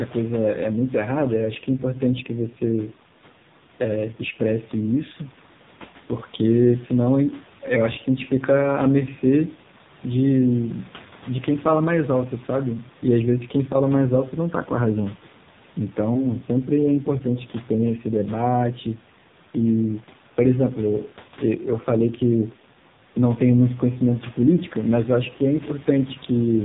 a coisa é muito errada, eu acho que é importante que você é, expresse isso Porque senão eu acho que a gente fica à mercê de, de quem fala mais alto, sabe? E às vezes quem fala mais alto não está com a razão. Então, sempre é importante que tenha esse debate. E, por exemplo, eu, eu falei que não tenho muito conhecimento de política, mas eu acho que é importante que,